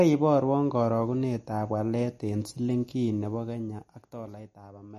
iborwon karagunetap walet eng' silingit ne po kenya ak tolaitap